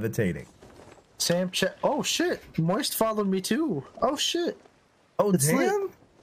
levitating. Sam, check. Oh shit, Moist followed me too. Oh shit. Oh it's damn.